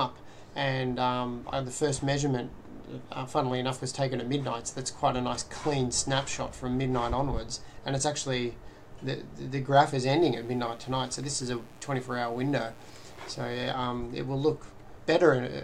up, and um, I, uh, the first measurement, uh, funnily enough, was taken at midnight. So that's quite a nice clean snapshot from midnight onwards, and it's actually the the graph is ending at midnight tonight. So this is a 24-hour window. So yeah, um, it will look better uh,